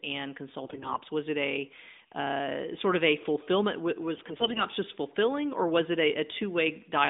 and consulting ops? Was it a uh, sort of a fulfillment? was consulting ops just fulfilling, or was it a, a two way